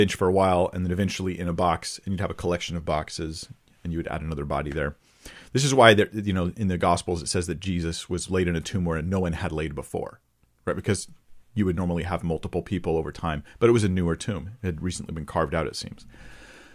bench for a while, and then eventually in a box, and you'd have a collection of boxes, and you would add another body there. This is why, there, you know, in the Gospels it says that Jesus was laid in a tomb where no one had laid before, right? Because you would normally have multiple people over time, but it was a newer tomb. It had recently been carved out, it seems.